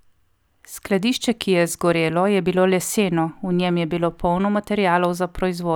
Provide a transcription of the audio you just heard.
Skladišče, ki je zgorelo, je bilo leseno, v njem je bilo polno materialov za proizvodnjo.